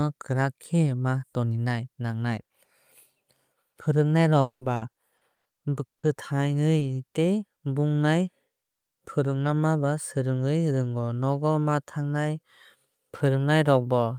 no kwrak khe ma tonina nangnai. Phwrungnai rog bai kwthaiui tei bongni phwrungma swrungwui rwng nogo ma thannai. Pwhrwngnai rok bo